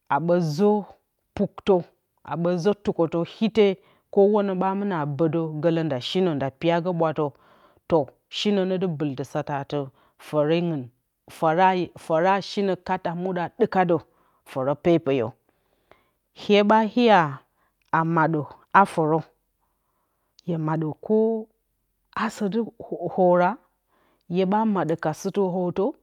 Aabǝ zǝ puktǝ a tɨkǝtǝ ite kǝwonǝ ɓa bǝdǝ nda shinǝ nda piyagǝ bwattǝ to shinǝ ne dɨ bɨldǝ satǝ fǝra shinǝ kat a muɗa ɗɨka dǝ fǝrǝ pepeyǝ hyeɓa heeya a maɗǝ a fǝrǝ hye madǝ kǝ asǝ dǝ hora hye maɗǝ ka sɨtɨ ootǝ,